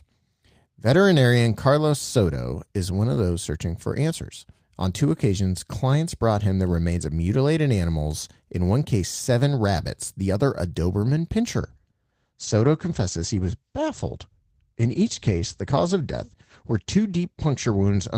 Veterinarian Carlos Soto is one of those searching for answers. On two occasions, clients brought him the remains of mutilated animals, in one case, seven rabbits, the other, a Doberman pinscher. Soto confesses he was baffled. In each case, the cause of death were two deep puncture wounds